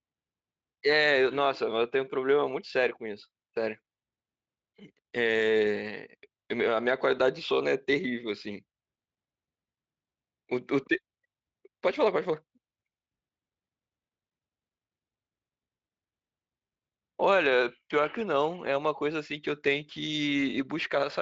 É, eu- nossa, mas eu tenho um problema muito sério com isso. Sério. É, eu- a minha qualidade de sono é terrível, assim. O, o te- Pode falar, pode falar. Olha, pior que não. É uma coisa assim que eu tenho que ir buscar